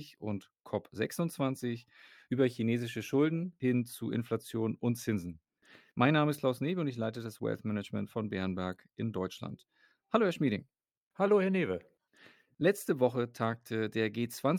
und COP26 über chinesische Schulden hin zu Inflation und Zinsen. Mein Name ist Klaus Newe und ich leite das Wealth Management von Bärenberg in Deutschland. Hallo, Herr Schmieding. Hallo, Herr Newe. Letzte Woche tagte der